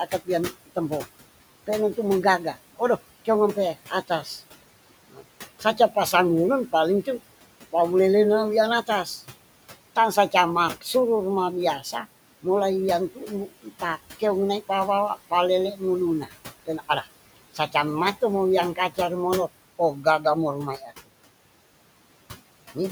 tu'akad bian tembok pe'no'tu meng gagah oddoh kemenpe atas saca pasan ngulun palingcun bawulenewowian atas tansaca ma suru'mabiasa mulai yan tu'du tu'pakeimapawawa palele mulu'na pena'ala sacan mato wulian gacar molor oh gaga murmai'ako